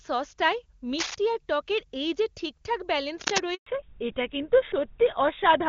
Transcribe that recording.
সসটায় মিষ্টি আর টকের এই যে ঠিকঠাক ব্যালেন্সটা রয়েছে, এটা কিন্তু সত্যি অসাধারণ!